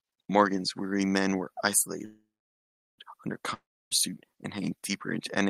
Morgan's weary men were isolated, under constant pursuit, and heading deeper into enemy